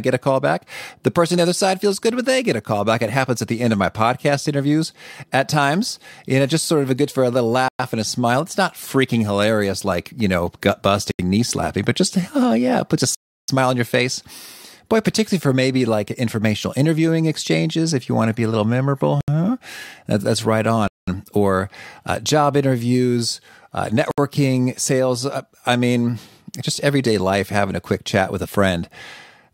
get a call back. The person on the other side feels good when they get a call back. It happens at the end of my podcast interviews at times. You know, just sort of a good for a little laugh and a smile. It's not freaking hilarious like, you know, gut busting, knee slapping, but just, oh yeah, puts a smile on your face boy, particularly for maybe like informational interviewing exchanges, if you want to be a little memorable, huh? That, that's right on. Or uh, job interviews, uh, networking, sales. Uh, I mean, just everyday life, having a quick chat with a friend.